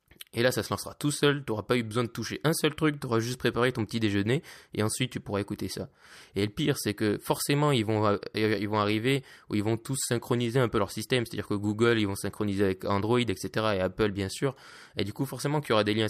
Et là, ça se lancera tout seul, t'auras pas eu besoin de toucher un seul truc, auras juste préparé ton petit déjeuner, et ensuite tu pourras écouter ça. Et le pire, c'est que forcément, ils vont, euh, ils vont arriver où ils vont tous synchroniser un peu leur système, c'est-à-dire que Google, ils vont synchroniser avec Android, etc., et Apple, bien sûr. Et du coup, forcément qu'il y aura des liens,